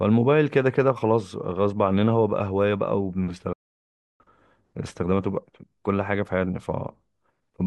فالموبايل كده كده خلاص غصب عننا هو بقى هواية بقى وبنستخدمه استخداماته بقى في كل حاجة في حياتنا ف...